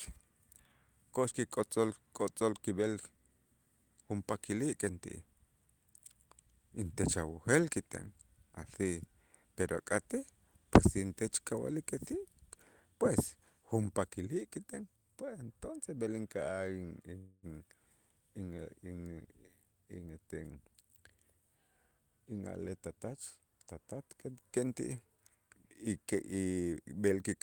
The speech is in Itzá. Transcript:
ko'ox kikotz'ol, kotz'ol kib'el junpak kili' kenti intech awojel kiten. así pero ak'atej pues intech kawa'lik que si pues, junpak kili' kiten pues entonces b'el inka'aj in- in- in- in- in este in a'lej tatach tatat ken- kenti'ij y que y b'el